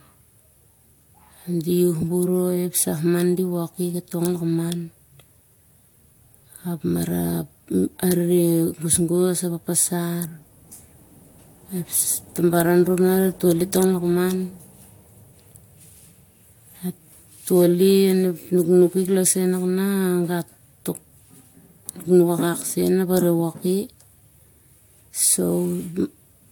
di iauh boroi mah ep sah mah nah di woki katong lakman. ap a rere gosgos a papasar, toh baran rop na are tol i tong lakman. atoll i on ep nuknuk lar sen nah gat ep nuknuk akak ap are tol i.